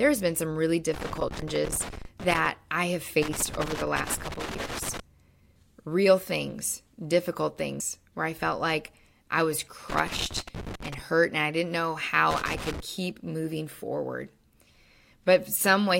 there's been some really difficult challenges that I have faced over the last couple years. Real things, difficult things, where I felt like I was crushed and hurt and I didn't know how I could keep moving forward. But some way,